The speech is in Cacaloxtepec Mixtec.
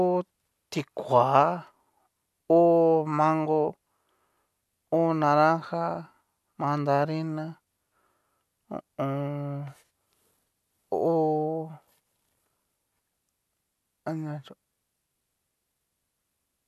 tikua, ho mango, ho mandarina ho o on. ho anria kachó,